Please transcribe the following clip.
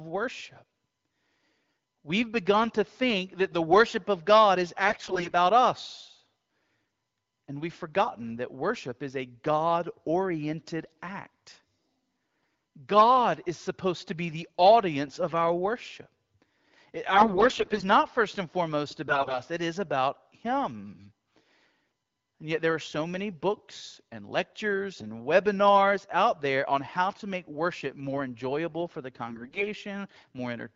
worship we've begun to think that the worship of God is actually about us. And we've forgotten that worship is a God oriented act. God is supposed to be the audience of our worship. Our worship is not first and foremost about us, it is about Him. And yet, there are so many books and lectures and webinars out there on how to make worship more enjoyable for the congregation, more